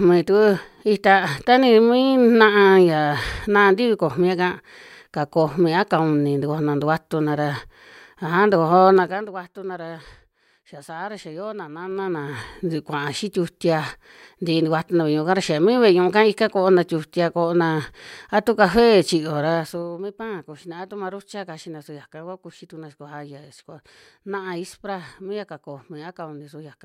tuku ita tani mii na'a, ya na'a ntivi komia'ka ka moki a ka uni tukojona tukuatuna ra, aja tukojona ka ntukuatuna ra xa saa ra xa yiona nana na tu kuaa xii tiutia, ntii tukutuna ve'e ñu'u ika ra xa mi ve'e ñu'úka ika koona tiutia, koona a tu café chiyo ra suu mi pan kuxina a tu marucha kaxina su yaka kua kuxi tukuna xikuaja xikua na'a ispra mi ya ka komi a ka uni su yaka